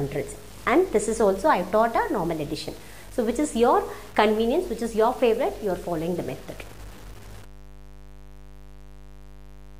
hundreds and this is also I taught a normal addition. So which is your convenience, which is your favorite, you are following the method.